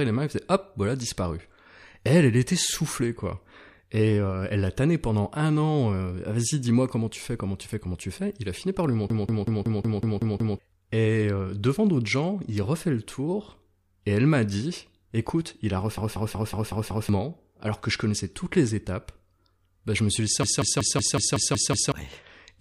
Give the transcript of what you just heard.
les mains, il faisait hop, voilà, disparu. Elle, elle était soufflée, quoi. Et euh, elle l'a tanné pendant un an. Euh, ah, vas-y, dis-moi comment tu fais, comment tu fais, comment tu fais. Il a fini par lui montrer Et euh, devant d'autres gens, il refait le tour. Et elle m'a dit, écoute, il a refait moment, alors que je connaissais toutes les étapes, bah, je me suis laissé Ouais.